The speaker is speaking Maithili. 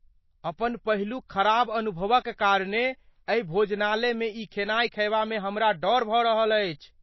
अपन पहिलुक खराब अनुभवक कारणे एहि भोजनालयमे ई खेनाइ खयबामे हमरा डर भऽ रहल अछि।